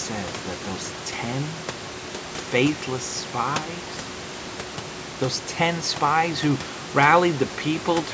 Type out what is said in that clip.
says that those 10 faithless spies, those 10 spies who rallied the people to